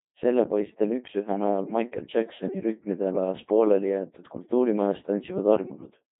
Selle paistel üksühe najal Michael Jacksoni rütmide lajas pooleli jäetud kultuurimajas tantsivad armunud,